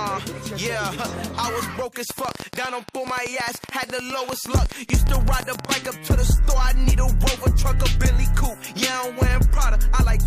Uh, yeah, I was broke as fuck, down on for my ass, had the lowest luck. Used to ride the bike up to the store, I need a Rover truck, a Bentley coupe. Yeah, I'm wearing Prada, I like